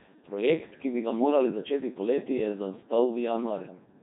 Projekt, ki bi ga morali začeti poleti, je zastal v januarju.